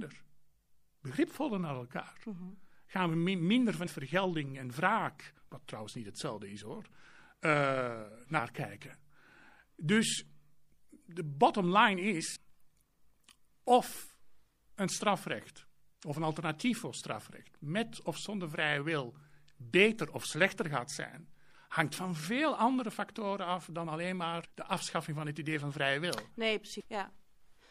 begripvoller naar elkaar. Mhm gaan we minder vanuit vergelding en wraak, wat trouwens niet hetzelfde is hoor, eh, naar elkaar kijken. Dus de bottom line is of een strafrecht of een alternatief voor strafrecht met of zonder vrije wil beter of slechter gaat zijn, hangt van veel andere factoren af dan alleen maar de afschaffing van het idee van vrije wil. Nee, precies. Ja.